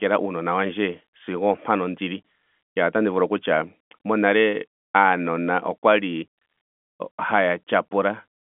uunona wandje sigo ompaano ndili. Iyaa otandi vulu okutya monale aanona okwali haya tyapula